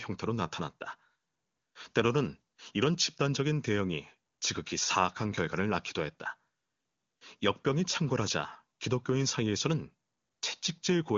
형태로 나타났다. 때로는 이런 집단적인 대응이 지극히 사악한 결과를 낳기도 했다. 역병이 창궐하자 기독교인 사이에서는 채찍질